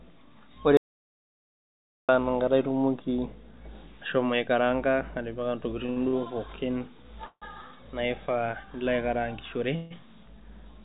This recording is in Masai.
oree naa ina kata itumoki ashomo aikaraanka atipika intokiting' duo pookin naifa nilo aikaraankishore